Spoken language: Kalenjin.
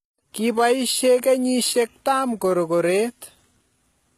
Kiboishe kenyishek tam korokoret